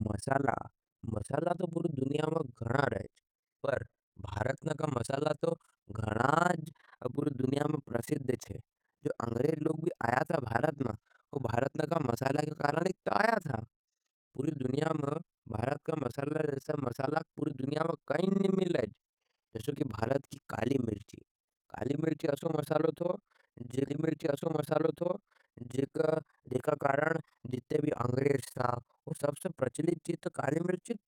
मसाला, मसाला तो पूरी दुनिया में घणा रहेज, पर भारतन का मसाला तो घणाज पूरी दुनिया में प्रसिद्ध हज। जो अंग्रेज लोग भारत में आया था। वो भारतन का मसाला के कारणे तो आया था। पूरी दुनिया में भारत का मसाला के कारणे पूरी दुनिया में काई नहीं नहीं मिलेज। जसों कि भारत की काली मिर्ची, काली मिर्ची असों मसालो थो, जिक देका कारण जित्ते भी अंग्रेज था, वो सबसे प्रचलीची तो काली मिर्ची थी